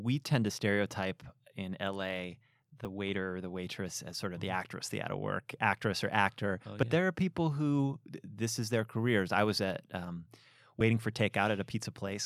we tend to stereotype in LA the waiter or the waitress as sort of the mm. actress, the out of work actress or actor. Oh, but yeah. there are people who this is their careers. I was at um, waiting for takeout at a pizza place